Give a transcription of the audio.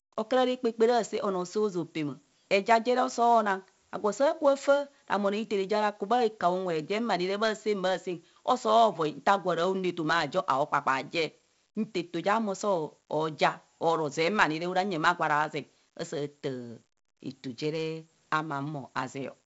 okura rekpakpari asaa onoo saa hozo peema aja je re osoo nang agwo saa kuba faa ramen aithere ja ra ku bha kaha unwe gwem ma ni ne saan bha osoo voi taa anu etoma ajo aukpakpaa je eto ja mo soo ja oro zema nire oraneyem agwoo arazeng asaa taa eto jere ma humo azeeo ong thes ete o ja vivi 0.